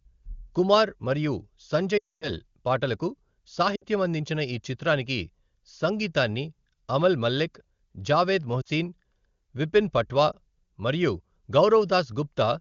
కుమార్ మరియు సంజయ్ పాటలకు సాహిత్యం అందించిన ఈ చిత్రానికి సంగీతాన్ని అమల్ మల్లిక్, జావేద్ మొహ్సిన్, విపిన్ పట్వా మరియు గౌరోవ్ దాస్గుప్తా